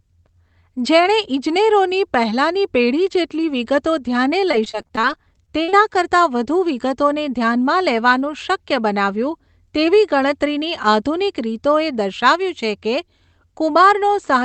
જેણે ઇજનેરોની પહેલાની પેઢી જેટલી વિગતો ધ્યાને લઈ શકતા તેના કરતા વધુ વિગતોને ધ્યાનમાં લેવાનું શક્ય બનાવ્યું તેવી ગણતરીની આધુનિક રીતોએ દર્શાવ્યું છે કે કુમારનો